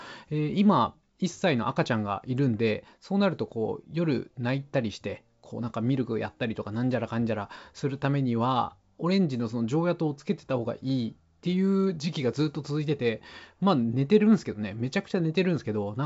えー、今、1歳の赤ちゃんがいるんで、そうなるとこう、夜泣いたりして、こうなんかミルクやったりとかなんじゃらかんじゃらするためには、オレンジのその常夜灯をつけてた方がいいっていう時期がずっと続いてて、まあ寝てるんですけどね、めちゃくちゃ寝てるんですけど、なん